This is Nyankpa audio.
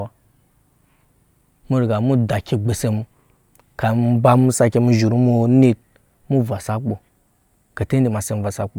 mu riga mu daki ogbose mu kami mu ba musaki mu zhuro muwe onet mu vo sa kpo kete idɛ mase vose kpo kete idɛ mase vosa